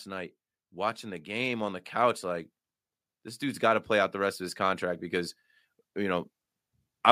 night watching the game on the couch like this dude's got to play out the rest of his contract because you know I've